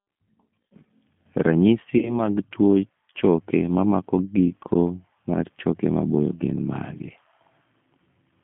ranyisi tuo choke mamako giko mar choke maboyo gin mage?